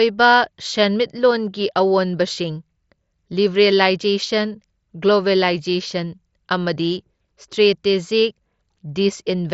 ꯑꯣꯏꯕ ꯁꯦꯟꯃꯤꯠꯂꯣꯟꯒꯤ ꯑꯑꯣꯟꯕꯁꯤꯡ ꯂꯤꯕ꯭ꯔꯦꯂꯥꯏꯖꯦꯁꯟ, ꯒ꯭ꯂꯣꯕꯦꯂꯥꯏꯖꯦꯁꯟ ꯑꯃꯗꯤ ꯁꯇ꯭ꯔꯦꯇꯦꯖꯤꯛ